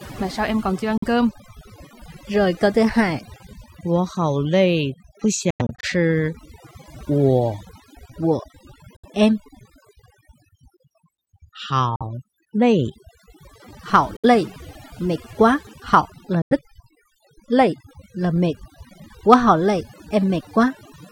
mà sao em còn chưa ăn cơm? Rồi câu thứ hai. 我好累，不想吃。我我 em 好累，好累，mệt quá. Hảo là rất, lệ là mệt. Quá hảo lệ, em mệt quá.